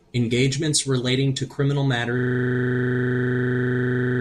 Engagements relating to criminal matters